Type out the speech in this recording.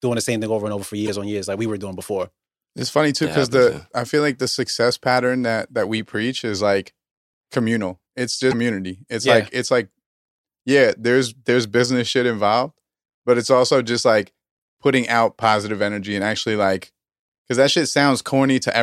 doing the same thing over and over for years on years, like we were doing before. It's funny too because the I feel like the success pattern that that we preach is like communal. It's just community. It's yeah. like it's like yeah, there's there's business shit involved, but it's also just like putting out positive energy and actually like because that shit sounds corny to